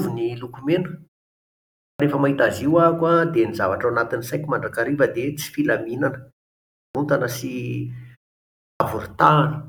ny loko mena. rehefa mahita azy io ah-ako an, dia ny zavatra ao anatin'ny saiko mandrakariva dia tsy filaminana, korontana sy fisavoritahana